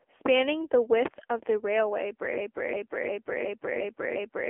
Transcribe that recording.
spanning the width of the railway bridge